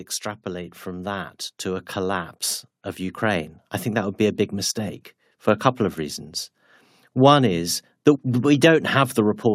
extrapolate from that to a collapse of Ukraine. I think that would be a big mistake for a couple of reasons. One is that we don't have the reporting